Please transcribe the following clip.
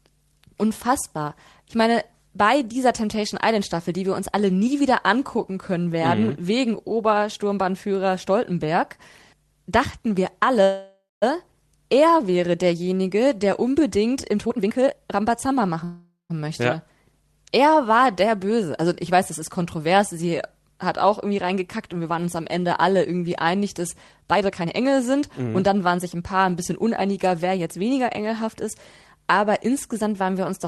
unfassbar. Ich meine, bei dieser Temptation Island Staffel, die wir uns alle nie wieder angucken können werden, mhm. wegen Obersturmbahnführer Stoltenberg, dachten wir alle, er wäre derjenige, der unbedingt im toten Winkel Rambazamba machen möchte. Ja. Er war der Böse. Also ich weiß, das ist kontrovers. Sie hat auch irgendwie reingekackt und wir waren uns am Ende alle irgendwie einig, dass beide keine Engel sind. Mhm. Und dann waren sich ein paar ein bisschen uneiniger, wer jetzt weniger engelhaft ist. Aber insgesamt waren wir uns doch